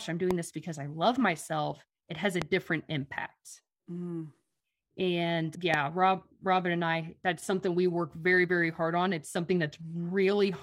I'm doing this because I love myself, it has a different impact. Mm. And yeah, Rob, Robin and I, that's something we work very, very hard on. It's something that's really